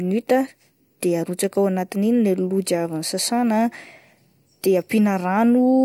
minute de arotsaka aoa anatin'iny ilay lojy avy nosasana de ampiana rano